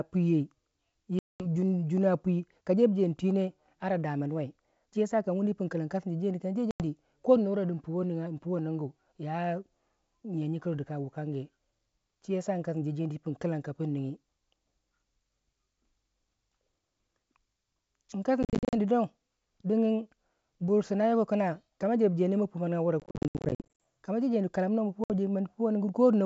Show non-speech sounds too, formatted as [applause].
a bwiyei yir jin jine a bwii ka jebu jeni twi ne ra damaniwei chiyasa kan wuni yi pinnu kilan nkasi yi je jeni kan je jeni koh dono wurai npuwai ningu ya jyiyau jyikirik wukangu chiyasa nkasi nje jeni yi pin kilan ka pinnigyi [noise] nkasi yi je jeni don digin bur sina yokoko kina kama jebu jeni twiine ma pui ma nigya wurai kama jejeni kalaminu wei ma puwei nigya kodono